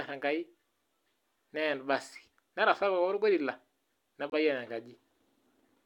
naa kaitiship